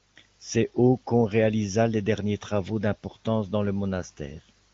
C'est au qu'on réalisa les derniers travaux d'importance dans le monastère.